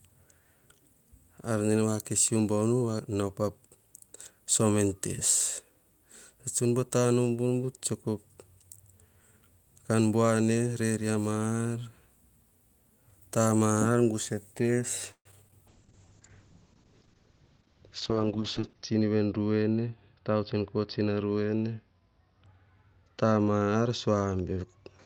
Ar nene vakes ubavunu. Pa nao pa soama en tes tsu pa tanubnubu tsoe ko kan buane reri ama ar tam ar kusa en tes. Suagusa tsiniv en rue tavuts en kotsina ruene. Tama ka